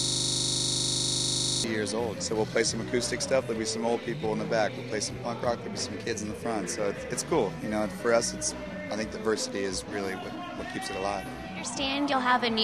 years old. So we'll play some acoustic stuff. There'll be some old people in the back. We'll play some punk rock. There'll be some kids in the front. So it's, it's cool. You know, for us, it's I think diversity is really what, what keeps it alive. I understand you'll have a